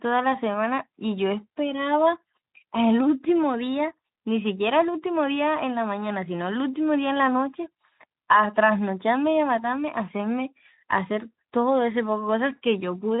toda la semana y yo esperaba al último día, ni siquiera el último día en la mañana, sino el último día en la noche a trasnocharme y a matarme, a hacerme, a hacer todo ese poco de cosas que yo pude